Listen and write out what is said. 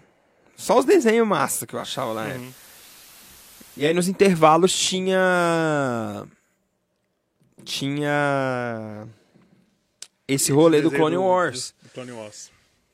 só os desenhos massa que eu achava lá, né? Uhum. E aí nos intervalos tinha. Tinha. Esse rolê do, Clone do, Wars. do Clone Wars.